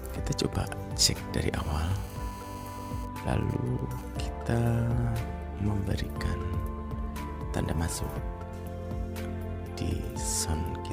kita coba cek dari awal lalu kita memberikan tanda masuk di sound